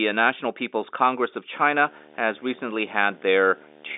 National People's Congress of China has recently had their two